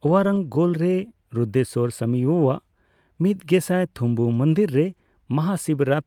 ᱳᱣᱟᱨᱟᱝᱜᱚᱞ ᱨᱮ ᱨᱩᱫᱨᱮᱥᱣᱚᱨ ᱥᱟᱢᱤᱭᱟᱜ ᱢᱤᱛᱜᱮᱥᱟᱭ ᱛᱦᱩᱢᱵᱩ ᱢᱩᱱᱫᱤᱨ ᱨᱮ ᱢᱟᱦᱟᱥᱤᱵᱽᱨᱟᱛᱨᱤ